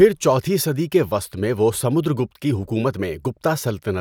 پھر چوتھی صدی کے وسط میں وہ سمندر گپت کی حکمت میں گپتا سلطنت